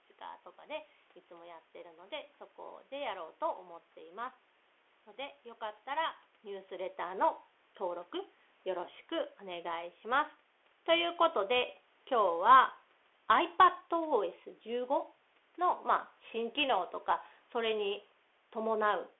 ちかとかでいつもやってるので、そこでやろうと思っています。ので、よかったらニュースレターの登録よろしくお願いします。ということで、今日は iPadOS15 の、まあ、新機能とか、それに伴う